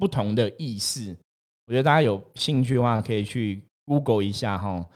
不同的意识。我觉得大家有兴趣的话，可以去 Google 一下哈，